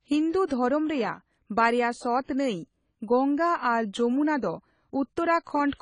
ᱦᱤᱱᱫᱩᱫᱷᱚᱨᱚᱢ ᱨᱮᱭᱟᱜ ᱵᱟᱨᱭᱟ ᱥᱚᱛ ᱱᱟᱹᱭ, ᱜᱚᱝᱜᱟ, ᱟᱨ ᱡᱚᱢᱩᱱᱟ ᱫᱚ ᱩᱛᱛᱨᱟᱠᱷᱚᱱᱰᱚ